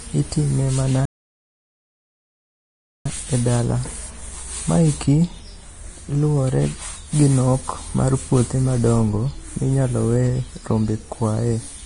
itime mana e dala. Maeki luwore gi nok mar puothe madongo minyalo weye rombe kwae.